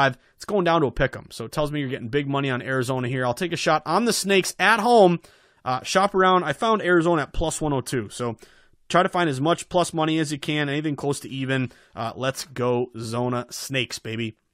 It's going down to a pick 'em. So it tells me you're getting big money on Arizona here. I'll take a shot on the Snakes at home. Uh, shop around. I found Arizona at plus 102. So try to find as much plus money as you can. Anything close to even. Uh, let's go Zona Snakes, baby.